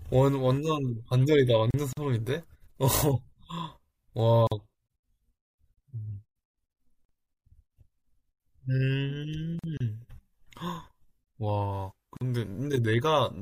완, 완전 반전이다. 완전 소름인데? 어, 와. 음. 와, 근데, 근데 내가,